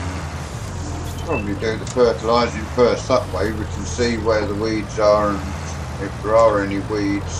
Probably do the fertilising first, that way we can see where the weeds are and if there are any weeds.